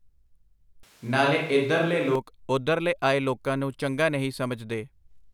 ਨਾਲੇ ਇਧਰਲੇ ਲੋਕ ਓਧਰਲੇ ਆਏ ਲੋਕਾਂ ਨੂੰ ਚੰਗਾ ਨਹੀਂ ਸਮਝਦੇ.